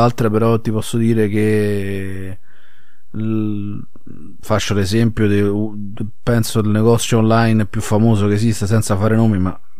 però ti posso dire che faccio l'esempio de, penso del negozio online più famoso che esista senza fare nomi ma